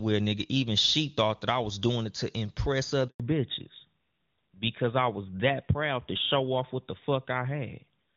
where nigga even she thought that I was doing it to impress other bitches because I was that proud to show off what the fuck I had.